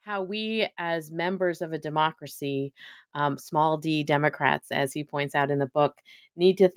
how we, as members of a democracy, um, small d Democrats, as he points out in the book, need to think